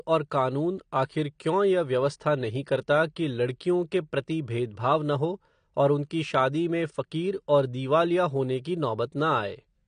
और कानून, आखिर क्यों यह व्यवस्था नहीं करता, कि लडकियों के प्रति, भेदभाव न हो, और उनकी शादी में, फ़कीर, और दीवालिया होने की नौबत न आये